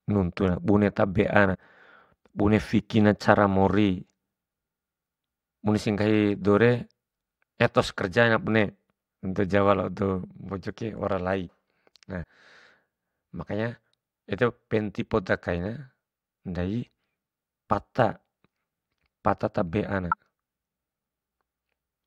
nuntun, bune tabe'ana, bune fikina cara mori, bunesi nggahi doure etos kerja na bunde dou jawa lao dou mbojo waura lai. Na, makanya ede wauk penti poda kaina ndai pata, pata tabeana,